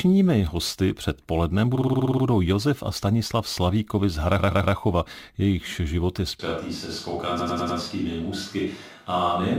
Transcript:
Dnešními hosty před polednem budou Josef a Stanislav Slavíkovi z Harachova, jejichž život je spjatý se skokanskými můstky. A nejen